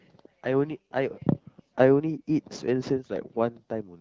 I only I I only eat Swensens like one time